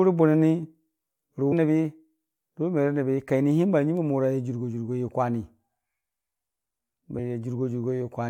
bʊnəni, rəwʊrə nəbi rə wʊmerə nəbi kainilii bənjiim bə mʊra a jurgo jurgoi yə kwani a jurgo jurhoi yə kwani